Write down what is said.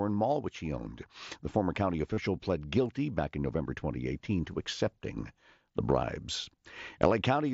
Mall, which he owned. The former county official pled guilty back in November 2018 to accepting the bribes. LA County